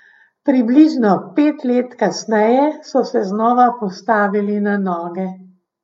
Približno pet let kasneje so se znova postavili na noge.